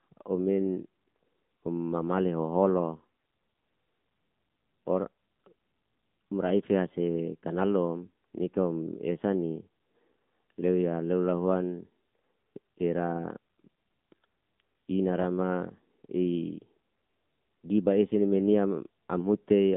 Omen om mamale hoholo, amra efe ase kanal om nikah om esani leya lou lahuan, ira inara ma ei giba esene meniam, am hute